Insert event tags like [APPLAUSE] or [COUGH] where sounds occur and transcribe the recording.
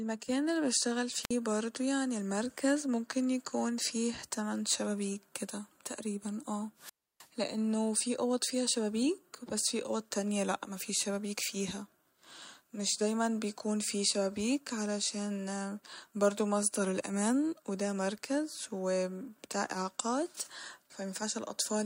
المكان اللي بشتغل فيه برضه يعني المركز ممكن يكون فيه تمن شابيبك كده تقريبا اه لإنه في أوض فيها شبابيك بس في أوض تانية لأ مفيش شبابيك فيها مش دايما بيكون في شبابيك علشان [HESITATION] مصدر الأمان وده مركز و بتاع إعاقات ف مينفعش الأطفال